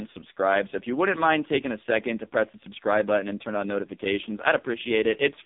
subscribed, so if you wouldn't mind taking a second to press the subscribe button and turn on notifications. I'd appreciate it. It's